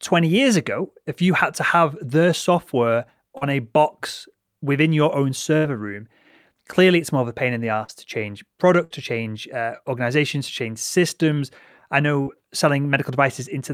20 years ago, if you had to have the software on a box within your own server room, clearly it's more of a pain in the ass to change products, to change uh, organizations, to change systems. I know selling medical devices into